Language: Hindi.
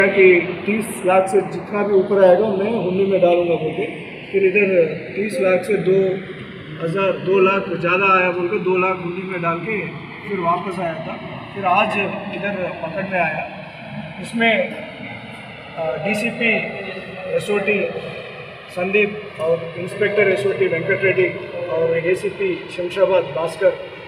कि तीस लाख से जितना भी ऊपर आएगा मैं हुंडी में डालूंगा बोल के फिर इधर तीस लाख से दो हज़ार दो लाख ज़्यादा आया बोल के दो लाख गुंडी में डाल के फिर वापस आया था फिर आज इधर पकड़ में आया इसमें डीसीपी एसओटी संदीप और इंस्पेक्टर एसओटी वेंकट रेड्डी और एसीपी शमशाबाद भास्कर